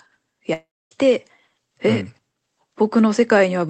やて、うん、え、うん、僕の世界には